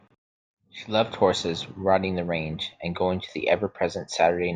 She loved horses, riding the range, and going to the ever-present Saturday